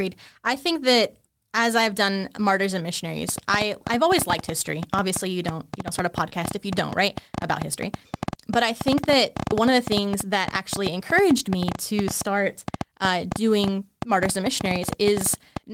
Agreed. I think that as I've done martyrs and missionaries, I, I've always liked history. Obviously, you don't you don't start a podcast if you don't, right? About history. But I think that one of the things that actually encouraged me to start uh, doing martyrs and missionaries is not